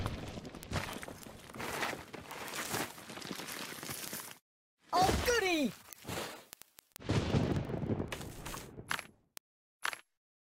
me!